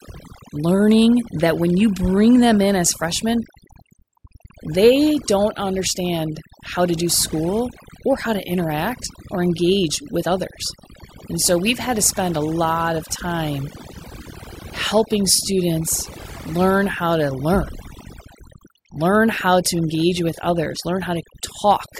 learning that when you bring them in as freshmen, they don't understand how to do school or how to interact or engage with others. And so we've had to spend a lot of time helping students learn how to learn, learn how to engage with others, learn how to talk,